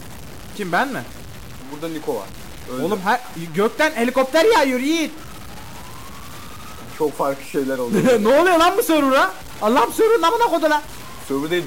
Kim ben mi? Burada Niko var. Öldü. Oğlum her, gökten helikopter yağıyor Yiğit. Çok farklı şeyler oluyor. ne oluyor lan bu server'a? Allah'ım server'ın amına kodu lan. Server değil